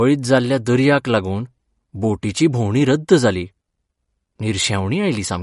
जाल्ल्या दर्याक लागून बोटीची भोंवडी रद्द जाली. निरशेवणी आयली सामकी.